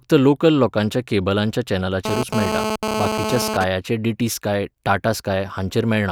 फक्त लोकल लोकांच्या कॅबलांच्या चॅनलांचेरूच मेळटा, बाकीच्या स्कायाचे डीटी स्काय, टाटा स्काय हांचेर मेळना.